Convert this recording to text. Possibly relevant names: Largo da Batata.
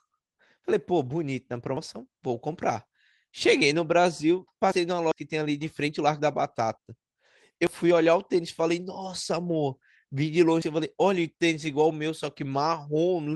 Falei, pô, bonito na promoção, vou comprar. Cheguei no Brasil, passei numa loja que tem ali de frente o Largo da Batata. Eu fui olhar o tênis, falei, nossa, amor. Vi de longe, eu falei, olha o tênis igual o meu, só que marrom,